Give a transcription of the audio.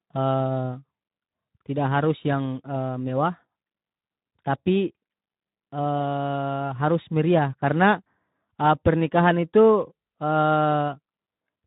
tida harus yang mewah tapi harus meriah karena pernikahan itu